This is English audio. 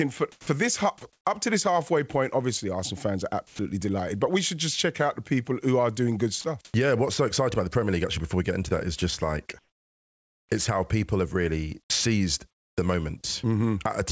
for for this up to this halfway point. Obviously, Arsenal fans are absolutely delighted, but we should just check out the people who are doing good stuff. Yeah, what's so exciting about the Premier League actually? Before we get into that, is just like it's how people have really seized the moment mm-hmm. at a